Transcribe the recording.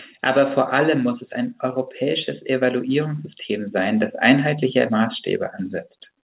Aber vor allem muss es ein europäisches Evaluierungssystem sein, das einheitliche Maßstäbe ansetzt.